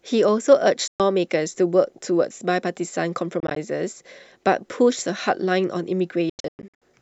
he also urged lawmakers to work toward bipartisan compromises but pushed A hard line on immigration